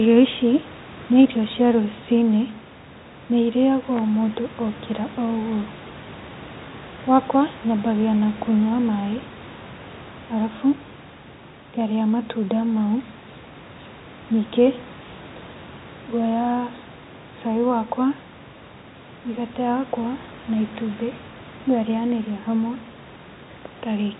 Irio ici nĩ irio cia rũcinĩ na irĩagwo mũndũ okĩra o ũguo. Gwakwa, nyambagia na kũnyua maĩ arabu ngarĩa matunda mau, ningĩ ngoya cai wakwa, mĩgate yakwa, na itumbĩ ngarĩanĩria hamwe ngarĩkia